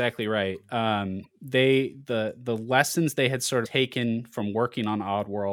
exactly right. Um, they the the lessons they had sort taken from working on Oddworld